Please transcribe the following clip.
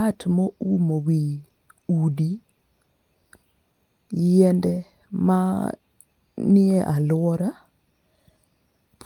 moumo wii udi, yiende ma nie aluora,